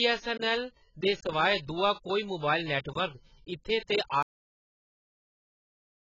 BSNL दे स्वाय दूआ कोई मोबाइल नेटवर्क इत्थै ते